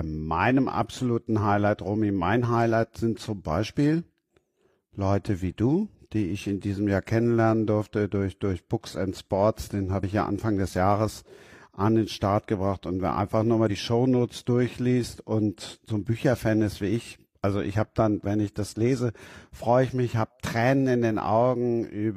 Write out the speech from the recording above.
meinem absoluten Highlight, Romy. Mein Highlight sind zum Beispiel Leute wie du, die ich in diesem Jahr kennenlernen durfte durch, durch Books and Sports. Den habe ich ja Anfang des Jahres an den Start gebracht. Und wer einfach nur mal die Shownotes durchliest und so ein Bücherfan ist wie ich, also ich habe dann, wenn ich das lese, freue ich mich, habe Tränen in den Augen über